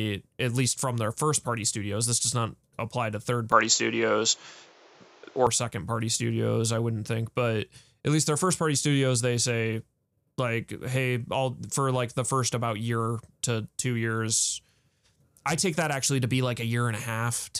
at least from their first party studios, this does not apply to third party studios or second party studios, I wouldn't think, but at least their first party studios, they say, like, hey, all for like the first about year to two years. I take that actually to be like a year and a half, to